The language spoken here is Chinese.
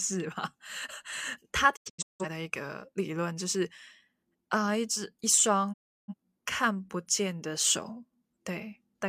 是吧？他提出来的一个理论就是啊，一只一双看不见的手。对，大